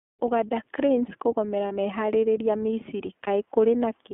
Uganda Cranes kũgomera meharĩrĩria Misiri, kaĩ kũrĩ nakĩ?